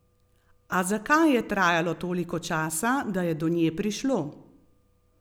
A zakaj je trajalo toliko časa, da je do nje prišlo?